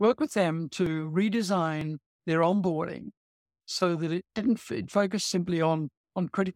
work with them to redesign their onboarding so that it didn't it focused simply on on critical